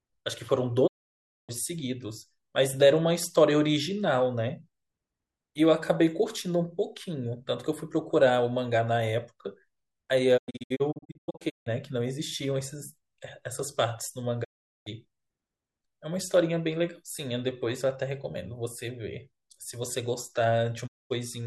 acho que foram 12 seguidos, mas deram uma história original, né? E eu acabei curtindo um pouquinho, tanto que eu fui procurar o mangá na época, aí, aí eu me toquei, né? Que não existiam esses, essas partes no mangá si. É uma historinha bem legalzinha, depois eu até recomendo você ver. Se você gostar de